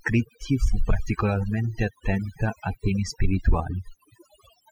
scritti fu particolarmente attenta a temi spirituali.